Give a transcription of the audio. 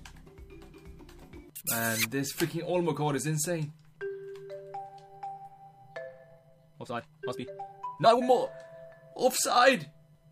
Man, this freaking Olmo card is insane. Offside. Must be. No more! Offside!